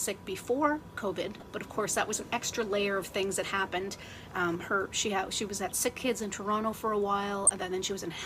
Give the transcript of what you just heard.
sick before COVID, but of course that was an extra layer of things that happened. Um, her she had, she was at Sick Kids in Toronto for a while, and then she was in